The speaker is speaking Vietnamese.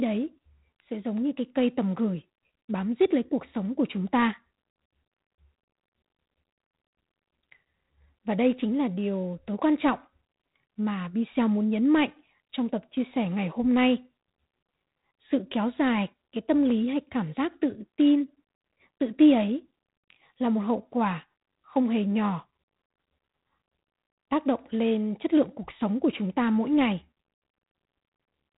đấy sẽ giống như cái cây tầm gửi bám giết lấy cuộc sống của chúng ta. Và đây chính là điều tối quan trọng mà Bisel muốn nhấn mạnh trong tập chia sẻ ngày hôm nay. Sự kéo dài cái tâm lý hay cảm giác tự tin, tự ti ấy là một hậu quả không hề nhỏ tác động lên chất lượng cuộc sống của chúng ta mỗi ngày.